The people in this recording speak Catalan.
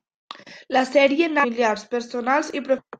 La sèrie narra familiars, personals i